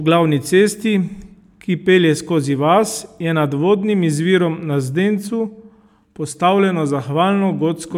glavni cesti, ki pelje skozi vas, je nad vodnim izvirom Na zdencu postavljeno zahvalno gotsko